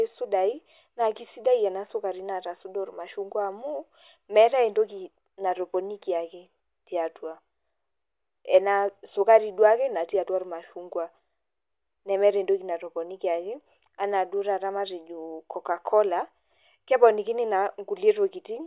sudai, naa kesidai enaata suda ormashungwa amu, meetai entoki natoponikiaki tiatua. Ena sukari duo ake natii atua ormashungwa. Nemeeta entoki natoponikiaki, anaa duo taata matejo Coca-Cola, keponikini naa nkulie tokiting,